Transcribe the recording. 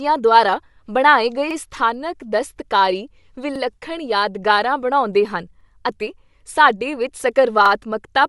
ਦੁਆਰਾ ਬਣਾਏ ਗਏ ਸਥਾਨਕ ਦਸਤਕਾਰੀ ਵਿਲੱਖਣ ਯਾਦਗਾਰਾਂ ਬਣਾਉਂਦੇ ਹਨ ਅਤੇ ਸਾਡੇ ਵਿੱਚ ਸਕਰਵਾਤਮਕਤਾ